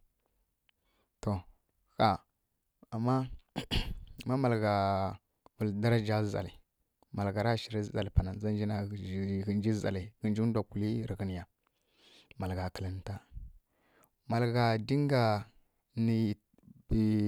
to gha ama ma gha vǝl daranja zalǝ ghǝnja nda kula tǝ ghǝya maligha diga nǝ yǝ